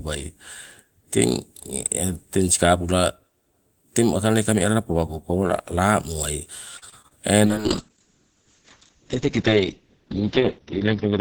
Teng, teng sikabula wakainale kame alala pawago pola lamuai, enang tee teketai ni tee enang goitai